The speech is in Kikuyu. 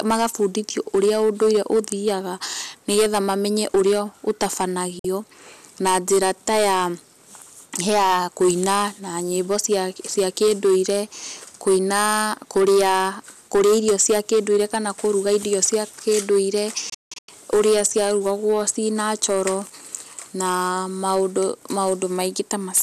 magabundithio ũrĩa, ũndũire ũthiaga, nĩgetha mamenye ũrĩa ũtabanagio, na njĩra ta ya kũina na nyĩmbo cia kĩndũire, kũina, kũrĩa, kũrĩa irio cia kĩndũire kana kũruga irio cia kĩndũire, ũrĩa ciarugagwo ciĩ natural na maũndũ maũndũ maingĩ ta macio.